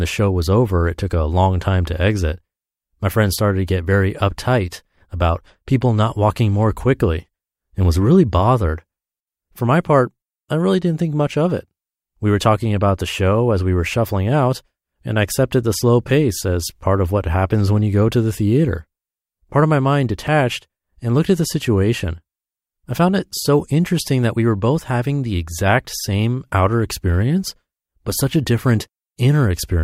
the show was over, it took a long time to exit. My friend started to get very uptight about people not walking more quickly and was really bothered. For my part, I really didn't think much of it. We were talking about the show as we were shuffling out, and I accepted the slow pace as part of what happens when you go to the theater. Part of my mind detached and looked at the situation. I found it so interesting that we were both having the exact same outer experience, but such a different inner experience.